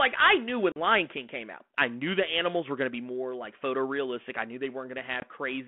like i knew when lion king came out i knew the animals were going to be more like photorealistic i knew they weren't going to have crazy